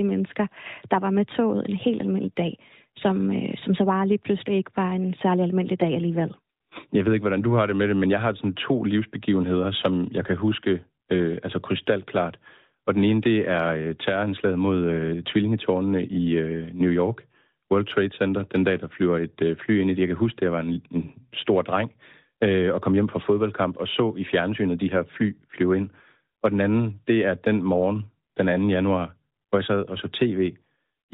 mennesker, der var med toget en helt almindelig dag, som, øh, som så bare lige pludselig ikke var en særlig almindelig dag alligevel. Jeg ved ikke, hvordan du har det med det, men jeg har sådan to livsbegivenheder, som jeg kan huske øh, altså krystalklart. Og den ene, det er øh, terroranslaget mod øh, tvillingetårnene i øh, New York, World Trade Center, den dag, der flyver et øh, fly ind i det. Jeg kan huske, at jeg var en, en stor dreng øh, og kom hjem fra fodboldkamp og så i fjernsynet de her fly flyve ind. Og den anden, det er den morgen, den 2. januar, hvor jeg sad og så tv